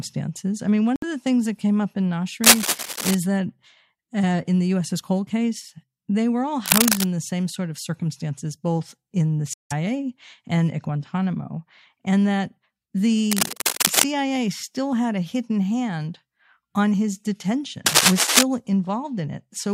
circumstances. I mean, one of the things that came up in Nashiri is that uh, in the USS Cole case, they were all housed in the same sort of circumstances, both in the CIA and at Guantanamo, and that the CIA still had a hidden hand on his detention, was still involved in it. So